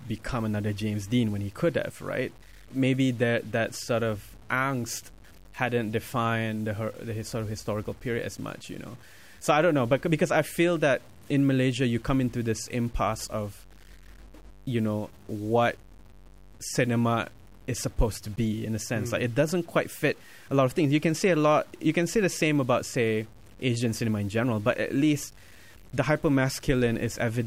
become another James Dean when he could have, right? Maybe that that sort of angst hadn't defined the, the sort of historical period as much, you know. So I don't know, but because I feel that in Malaysia you come into this impasse of, you know, what cinema is supposed to be in a sense. Mm. Like hmm. it doesn't quite fit a lot of things. You can say a lot. You can say the same about say Asian cinema in general, but at least the hyper masculine is evident